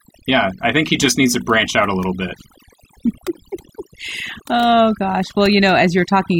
yeah, I think he just needs to branch out a little bit. oh gosh well you know as you're talking